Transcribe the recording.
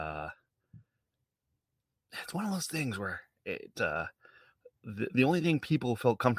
uh, it's one of those things where it uh, the, the only thing people felt comfortable